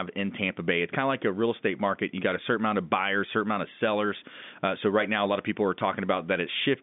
in Tampa Bay. It's kind of like a real estate market. You got a certain amount of buyers, certain amount of sellers. Uh, so right now, a lot of people are talking about that it's shifting